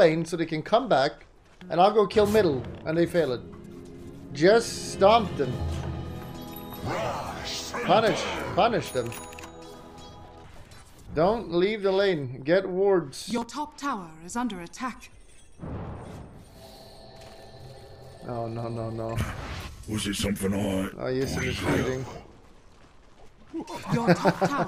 lane so they can come back, and I'll go kill middle," and they fail it. Just stomp them. Punish, punish them. Don't leave the lane. Get wards. Your top tower is under attack. Oh no no no. Was it something I? I used to be your top tower